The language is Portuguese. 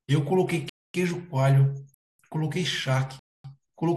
Eu coloquei queijo coalho, coloquei charque, coloquei